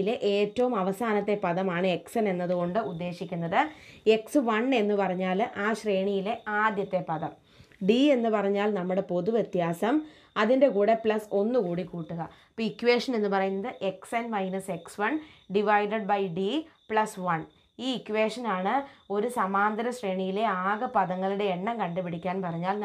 ഏറ്റവും അവസാനത്തെ പദമാണ് എക്സൻ എന്നതുകൊണ്ട് ഉദ്ദേശിക്കുന്നത് എക്സ് വൺ എന്ന് പറഞ്ഞാൽ ആ ശ്രേണിയിലെ ആദ്യത്തെ പദം ഡി എന്ന് പറഞ്ഞാൽ നമ്മുടെ പൊതുവ്യത്യാസം അതിൻ്റെ കൂടെ പ്ലസ് ഒന്ന് കൂടി കൂട്ടുക അപ്പോൾ ഇക്വേഷൻ എന്ന് പറയുന്നത് x N minus X one divided by D plus one ഈ ഇക്വേഷനാണ് ഒരു സമാന്തര ശ്രേണിയിലെ ആകെ പദങ്ങളുടെ എണ്ണം കണ്ടുപിടിക്കാൻ പറഞ്ഞാൽ